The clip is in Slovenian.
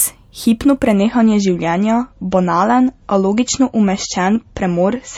hipno prenehanje življenja, banalen, a logično umeščen premor